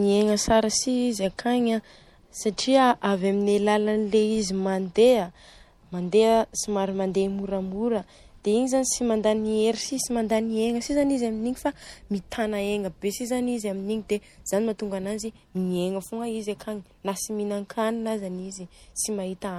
miegna tsara si izy akagny an satria avy amin'ny alalan'ny le izy mandeha, mandeha somary mandeha mora dia igny zany tsy mandany egna si tsy mandany hery si zany izy aminigny fa mitana egna be si zany izy aminigny dia